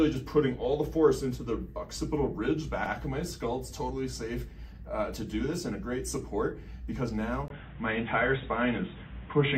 just putting all the force into the occipital ridge back of my skull. It's totally safe uh, to do this and a great support because now my entire spine is pushing